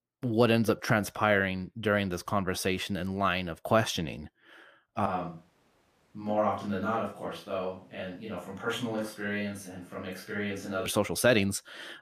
what ends up transpiring during this conversation and line of questioning. Um, more often than not, of course, though, and you know, from personal experience and from experience in other social settings,